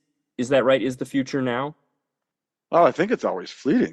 is that right? Is the future now? Well, I think it's always fleeting,